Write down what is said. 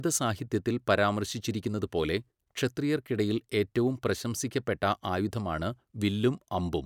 സാഹിത്യത്തിൽ പരാമർശിച്ചിരിക്കുന്നതുപോലെ, ക്ഷത്രിയർക്കിടയിൽ ഏറ്റവും പ്രശംസിക്കപ്പെട്ട ആയുധമാണ് വില്ലും അമ്പും.